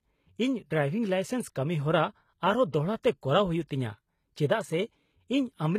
ᱤᱧ driving licence ᱠᱟᱹᱢᱤᱦᱚᱨᱟ ᱟᱨᱦᱚᱸ ᱫᱚᱲᱦᱟᱛᱮ ᱠᱚᱨᱟᱣ ᱦᱩᱭᱩᱜ ᱛᱤᱧᱟᱹ ᱪᱮᱫᱟᱜ ᱥᱮ ᱤᱧ